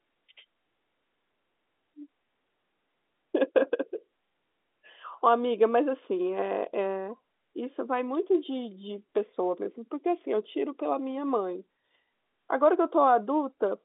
Ó, amiga, mas assim, é, é- isso vai muito de, de pessoa mesmo, porque assim, eu tiro pela minha mãe. Agora que eu tô adulta,